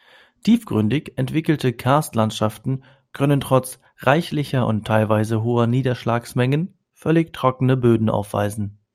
Tiefgründig entwickelte Karstlandschaften können trotz reichlicher und teilweise hoher Niederschlagsmengen völlig trockene Böden aufweisen.